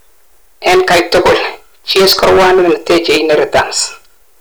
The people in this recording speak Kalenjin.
en katugul:genes ko rwandet netechei inheritance